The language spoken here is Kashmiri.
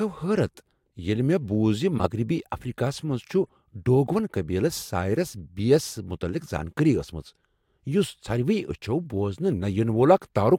گوٚو حٲرتھ ییٚلہ مےٚ بوٗز ز مغربی افریكا ہس منٛز چھ ڈوگون قبیلس سایریس بی یس متعلق زانٛکٲری ٲسمٕژ ، یٗس ژھرِوٕیہ اچھو بوزنہٕ نہٕ ینہٕ وول اكھ تارٖٗکھ